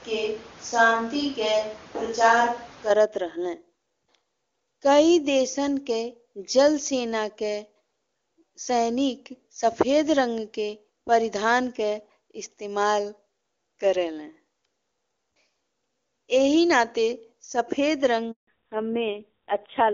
के शांति के प्रचार करत रहले। कई देशन के जल सेना के सैनिक सफेद रंग के परिधान के इस्तेमाल करेला। इही नाते सफेद रंग हम्मे अच्छा